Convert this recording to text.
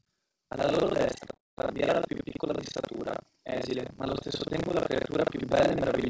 Alla loro destra vi era la più piccola di statura, esile, ma allo stesso tempo la creatura più bella e